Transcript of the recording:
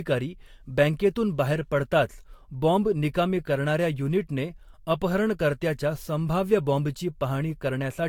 अधिकारी बँकेतून बाहेर पडताच, बॉम्ब निकामी करणाऱ्या युनिटने अपहरणकर्त्याच्या संभाव्य बॉम्बची पाहणी करण्यासाठी